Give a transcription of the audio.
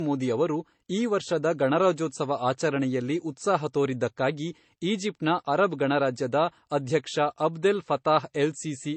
ಮೋದಿ ಅವರು, ಈ ವರ್ಷದ ಗಣರಾಜ್ಯೋತ್ಸವ ಆಚರಣೆಯಲ್ಲಿ ಉತ್ಸಾಹ ತೋರಿದ್ದಕ್ಕಾಗಿ ಈಜಿಪ್ಟ್ನ ಅರಬ್ ಗಣರಾಜ್ಯದ ಅಧ್ಯಕ್ಷ ಅಬ್ದೆಲ್ ಫತಾಹ್ ಎಲ್ ಸಿಸಿ